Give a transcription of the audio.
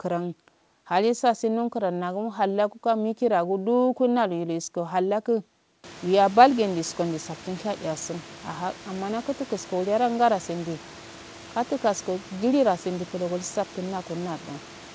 kukurun hawsasun munkara lagun hallakukan nikiragu do kunna luilusko hallanku wiya balge nelis ko ndo saftin shadiya sun ah amma yakutun kukoliya ngara sende katjukasko jiliraso ndiplogut saftin nakun nalbo